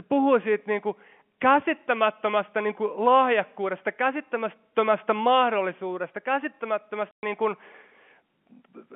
puhuu siitä niin kuin käsittämättömästä niin kuin lahjakkuudesta, käsittämättömästä mahdollisuudesta, käsittämättömästä niin kuin